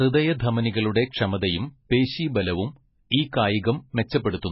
ഹൃദയധമനികളുടെ ക്ഷമതയും പേശീബലവും ഈ കായികം മെച്ചപ്പെടുത്തുന്നു.